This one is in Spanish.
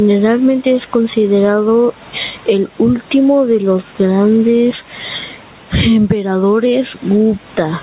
Generalmente es considerado el último de los grandes emperadores Gupta.